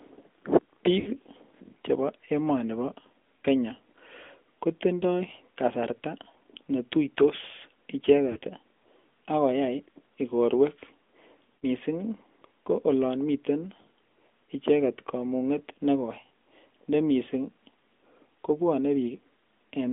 Biik chebo emoni bo Kenya, kotindoi kasarta netuitos icheket ak koyai ikorwek missing' ko olon miten icheket komung'et negoi. Ne missing' kobwone biik en